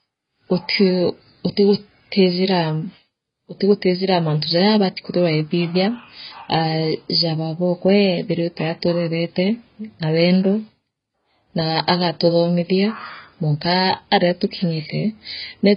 utiu utigutijira utigutijira mantu jaria aabati kwithira eethithia e jaa baabokwa ee ethiritwe aaturerete naa wendo naa agatuthomithia mwaka aria tukinyite